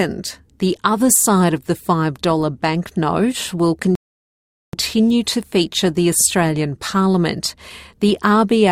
The other side of the $5 banknote will continue to feature the Australian Parliament. The RBA